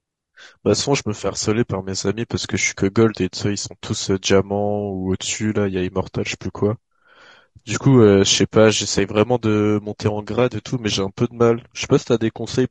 Bah souvent je me fais harceler par mes amis parce que je suis que gold et tu sais, ils sont tous euh, diamants ou au-dessus là, il y a immortal, je sais plus quoi. Du coup, euh, je sais pas, j'essaye vraiment de monter en grade et tout, mais j'ai un peu de mal. Je sais pas si t'as des conseils